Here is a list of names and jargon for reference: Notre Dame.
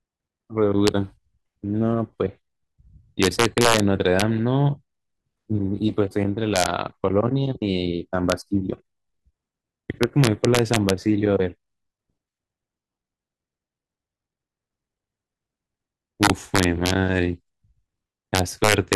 re dura. No, pues, yo sé que la de Notre Dame no, y, y, pues estoy entre la Colonia y San Basilio. Yo creo que me voy por la de San Basilio, a ver. Uf, fue madre, la suerte,